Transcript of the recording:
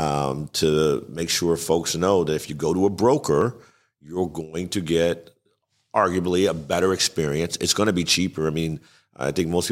um, to make sure folks know that if you go to a broker, you're going to get arguably a better experience. It's going to be cheaper. I mean, I think most